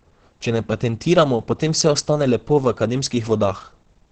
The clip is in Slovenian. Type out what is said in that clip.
Če ne patentiramo, potem vse ostane lepo v akademskih vodah.